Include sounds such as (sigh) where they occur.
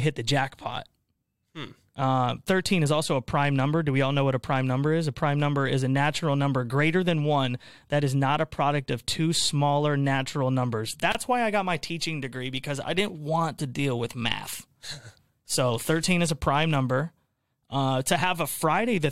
hit the jackpot Hmm. Uh, 13 is also a prime number. Do we all know what a prime number is? A prime number is a natural number greater than one that is not a product of two smaller natural numbers. That's why I got my teaching degree because I didn't want to deal with math. (laughs) so 13 is a prime number. Uh, to have a Friday the